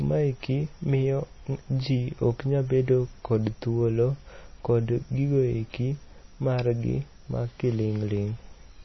maeki miyo ji ok nyabedo kod thuolo kod gigoeki margi ma kiling'ling'.